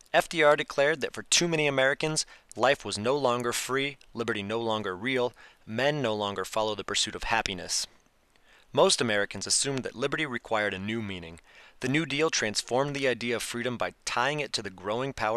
FDR declared that for too many Americans, life was no longer free, liberty no longer real, men no longer follow the pursuit of happiness. Most Americans assumed that liberty required a new meaning. The New Deal transformed the idea of freedom by tying it to the growing power